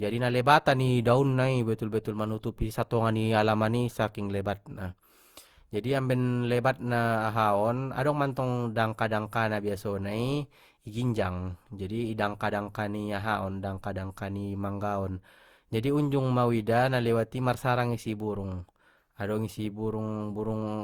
jadi na lebatan i daun na i betul betul manutupi satonga ni alaman i saking lebatna, jadi amben lebatna ahaon adong mantong dangka dangka na biasona i iginjang jadi i dangka dangka ni aha on dangka dangka ni mangga on jadi unjung ma uida na lewati marsarang i si burung adong isi burung-burung